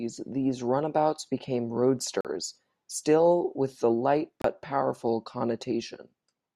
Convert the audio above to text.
these runabouts became roadsters, still with the light-but-powerful connotation.